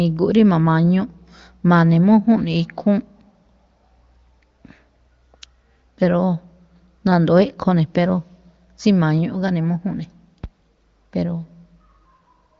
na̱ni̱gu̱ꞌ rí ma̱ma̱ñuꞌ ma̱ne̱mújúnꞌ ne̱ ikhúúnꞌ. Pero, nandoꞌ éꞌkho ne̱, pero tsúma̱ñuꞌ gáne̱mújúnꞌ ne̱.